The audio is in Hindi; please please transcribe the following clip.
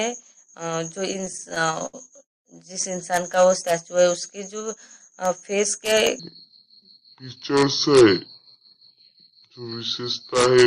है जो इंस जिस इंसान का वो स्टैचू है उसके जो फेस के फीचर्स है जो विशेषता है उनके